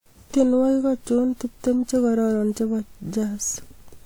tienywogik achon tiptem chegororonchebo jazz